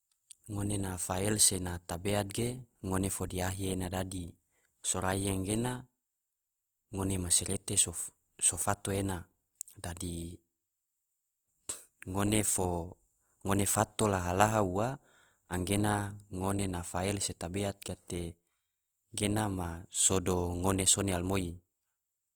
Ngone na fael se na tabeat ge ngone fo diahi ena dadi, sorai gena ngone masirete so fato ena, dadi ngone fo fato laha laha ua gena ngone na fael se tabeat gate gena ma sodo ngone sone alumoi.